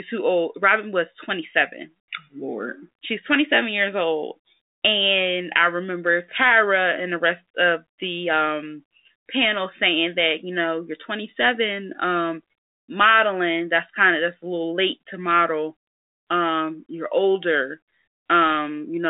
too old. Robin was 27. Lord. She's 27 years old. And I remember Tyra and the rest of the um, panel saying that, you know, you're 27, um, modeling, that's kind of, that's a little late to model. Um, you're older. Um, you